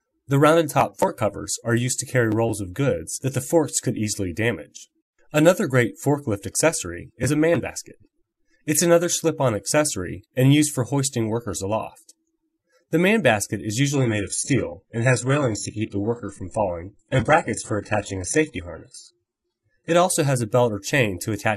The rounded top fork covers are used to carry rolls of goods that the forks could easily damage. Another great forklift accessory is a man basket. It's another slip-on accessory and used for hoisting workers aloft. The man basket is usually made of steel and has railings to keep the worker from falling and brackets for attaching a safety harness. It also has a belt or chain to attach